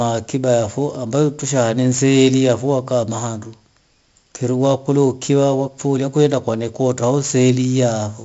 akiba yafo ambayo kweshe seti yafo wakaama handu keri wakola ukiva wakufo lea wenda ukakoota seli yafo.